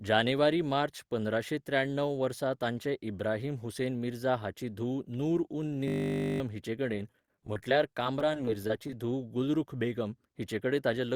जानेवारीमार्च पंदराशें त्र्याण्णव वर्सा ताचें इब्राहिम हुसेन मिर्झा हाची धूव नूर उन निसा बेगम हिचेकडेन, म्हटल्यार कामरान मिर्झाची धूव गुलरुख बेगम, हिचेकडेन ताचें